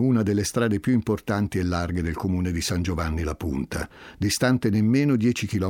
una delle strade più importanti e larghe del comune di San Giovanni La Punta, distante nemmeno 10 km